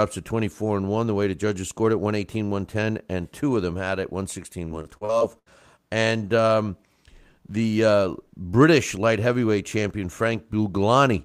drops to 24 and 1. The way the judges scored it 118, 110, and two of them had it 116, 112. And um, the uh, British light heavyweight champion Frank Buglioni